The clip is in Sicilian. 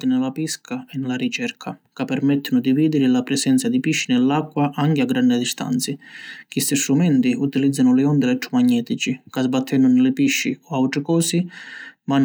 ni la pisca e ni la ricerca, ca permettinu di vidiri la prisenza di pisci ni l’acqua anchi a granni distanzi. Chissi strumenti utilizzanu li ondi elettromagnetici ca sbattennu ni li pisci o autri cosi, mannanu